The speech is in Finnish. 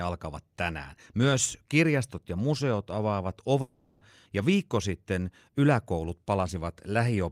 ja alkavat tänään. Myös kirjastot ja museot avaavat ovensa ja viikko sitten yläkoulut palasivat